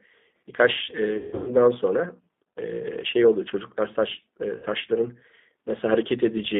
birkaç e, oyundan sonra e, şey oluyor çocuklar taş, e, taşların nasıl hareket edeceğini